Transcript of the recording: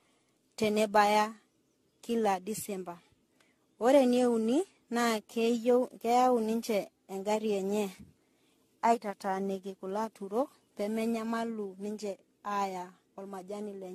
tenebaya kila december. Ore eneuni naa keyieu, keyau ninche engari enye aitataniki kulo aturok pemenyamalu ninche aya ormajani